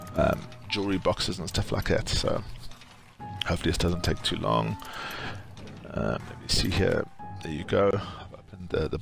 um, jewelry boxes and stuff like that. So hopefully this doesn't take too long. Um, let me see here. There you go. I've opened the, the